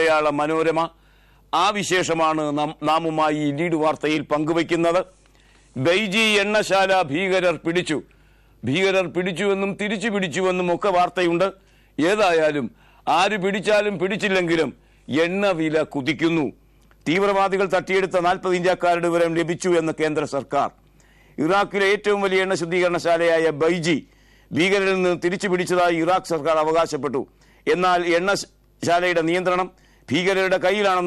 മലയാള മനോരമ ആ വിശേഷമാണ് നാമുമായി ലീഡ് വാർത്തയിൽ പങ്കുവയ്ക്കുന്നത് ബെയ്ജി എണ്ണശാല ഭീകരർ പിടിച്ചു ഭീകരർ പിടിച്ചുവെന്നും തിരിച്ചു പിടിച്ചുവെന്നും ഒക്കെ വാർത്തയുണ്ട് ഏതായാലും ആര് പിടിച്ചാലും പിടിച്ചില്ലെങ്കിലും എണ്ണ വില കുതിക്കുന്നു തീവ്രവാദികൾ തട്ടിയെടുത്ത നാൽപ്പത് ഇന്ത്യക്കാരുടെ വിവരം ലഭിച്ചു എന്ന് കേന്ദ്ര സർക്കാർ ഇറാഖിലെ ഏറ്റവും വലിയ എണ്ണ ശുദ്ധീകരണശാലയായ ബൈജി ഭീകരരിൽ നിന്ന് തിരിച്ചു പിടിച്ചതായി ഇറാഖ് സർക്കാർ അവകാശപ്പെട്ടു എന്നാൽ എണ്ണശാലയുടെ നിയന്ത്രണം ഭീകരരുടെ കയ്യിലാണെന്നും